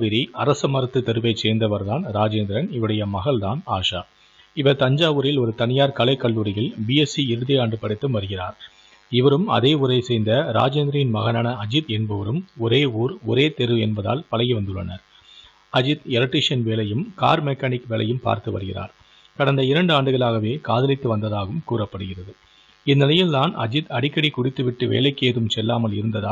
அரச மருத்து தெருவைச் சேர்ந்தவர் தான் ராஜேந்திரன் இவருடைய மகள் தான் ஆஷா இவர் தஞ்சாவூரில் ஒரு தனியார் கலைக்கல்லூரியில் பிஎஸ்சி இறுதி ஆண்டு படித்து வருகிறார் இவரும் அதே ஊரை சேர்ந்த ராஜேந்திரின் மகனான அஜித் என்பவரும் ஒரே ஊர் ஒரே தெரு என்பதால் பழகி வந்துள்ளனர் அஜித் எலக்ட்ரிஷியன் வேலையும் கார் மெக்கானிக் வேலையும் பார்த்து வருகிறார் கடந்த இரண்டு ஆண்டுகளாகவே காதலித்து வந்ததாகவும் கூறப்படுகிறது இந்நிலையில் தான் அஜித் அடிக்கடி குடித்துவிட்டு வேலைக்கு ஏதும் செல்லாமல் இருந்ததால்